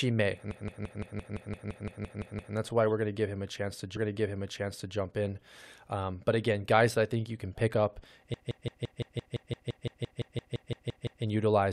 May, and that's why we're going to give him a chance to jump in. Um, but again, guys that I think you can pick up and utilize